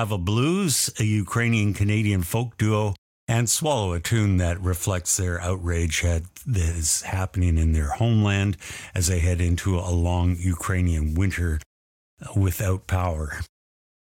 Blues, a Ukrainian Canadian folk duo, and Swallow, a tune that reflects their outrage at that is happening in their homeland as they head into a long Ukrainian winter without power.